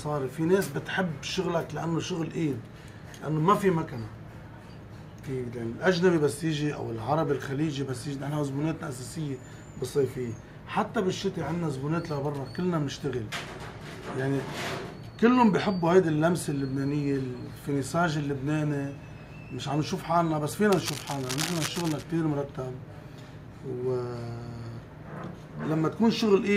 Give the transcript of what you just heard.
مصاري في ناس بتحب شغلك لانه شغل ايد لانه ما في مكنه في يعني الاجنبي بس يجي او العربي الخليجي بس يجي نحن زبوناتنا اساسيه بالصيفيه حتى بالشتاء عندنا زبونات لبرا كلنا بنشتغل يعني كلهم بحبوا هيدي اللمسه اللبنانيه الفينيساج اللبناني مش عم نشوف حالنا بس فينا نشوف حالنا نحن شغلنا كثير مرتب و لما تكون شغل ايد